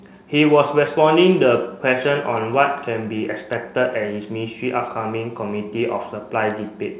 he was responding the question on what can be expected at is ministry upcoming Committee of Supply debate next